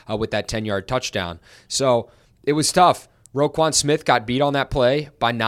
uh, with that 10 yard touchdown. So it was tough. Roquan Smith got beat on that play by